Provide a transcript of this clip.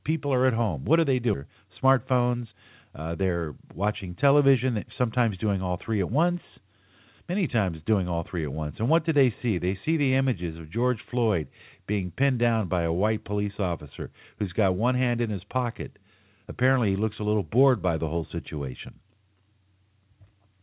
People are at home. What are they doing? their smartphones, uh, they're watching television, sometimes doing all three at once many times doing all three at once. And what do they see? They see the images of George Floyd being pinned down by a white police officer who's got one hand in his pocket. Apparently, he looks a little bored by the whole situation.